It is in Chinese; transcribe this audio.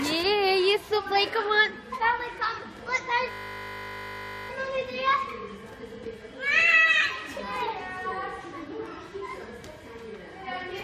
咦。